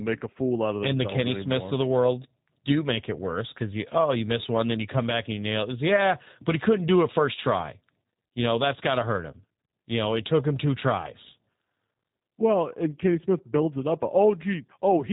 make a fool out of them. In the Kenny anymore. Smiths of the world do make it worse because you oh you miss one, then you come back and you nail it. Yeah, but he couldn't do it first try. You know that's got to hurt him. You know it took him two tries. Well, and Kenny Smith builds it up. Oh, gee, oh,